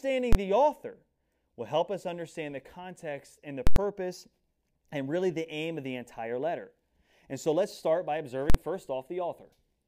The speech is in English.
the author will help us understand the context and the purpose and really the aim of the entire letter. And so let's start by observing first off the author.